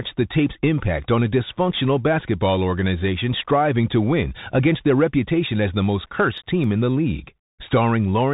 the tape's impact on a dysfunctional basketball organization striving to win against their reputation as the most cursed team in the league. Starring Laurence